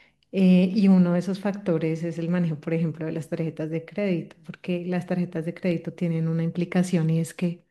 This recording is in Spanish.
Eh, y uno de esos factores es el manejo, por ejemplo, de las tarjetas de crédito, porque las tarjetas de crédito tienen una implicación y es que